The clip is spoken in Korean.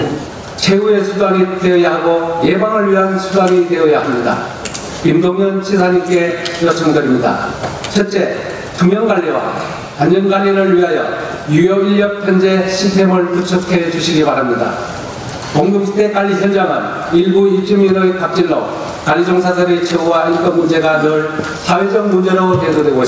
최후의 수단이 되어야 하고 예방을 위한 수단이 되어야 합니다. 임동현 지사님께 요청드립니다. 첫째, 투명관리와 안전관리를 위하여 유효인력 편제 시스템을 구축해 주시기 바랍니다. 공급시대 관리 현장은 일부 입주민의 갑질로 관리종사들의 처우와 인권 문제가 늘 사회적 문제로 대두되고